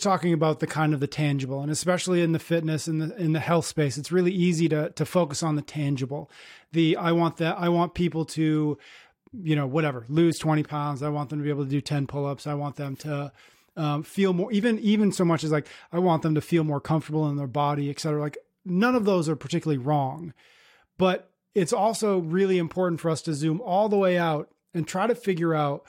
talking about the kind of the tangible and especially in the fitness and the in the health space it's really easy to to focus on the tangible the i want that i want people to you know whatever lose 20 pounds i want them to be able to do 10 pull-ups i want them to um, feel more even even so much as like i want them to feel more comfortable in their body et cetera like none of those are particularly wrong but it's also really important for us to zoom all the way out and try to figure out